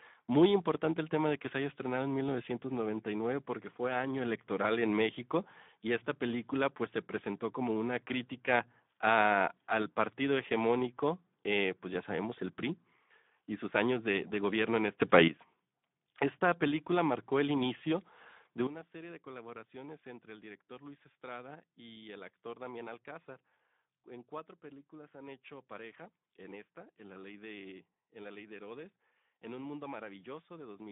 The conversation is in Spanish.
Muy importante el tema de que se haya estrenado en 1999 porque fue año electoral en México y esta película pues se presentó como una crítica a, al partido hegemónico, eh, pues ya sabemos, el PRI, y sus años de, de gobierno en este país. Esta película marcó el inicio de una serie de colaboraciones entre el director Luis Estrada y el actor Damián Alcázar. En cuatro películas han hecho pareja, en esta, en La Ley de, en la ley de Herodes, en Un Mundo Maravilloso de